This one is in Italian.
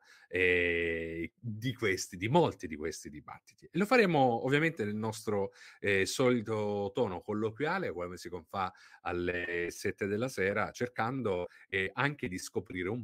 eh, di questi, di molti di questi dibattiti. E lo faremo ovviamente nel nostro eh, solito tono colloquiale, come si confà alle sette della sera, cercando anche di scoprire un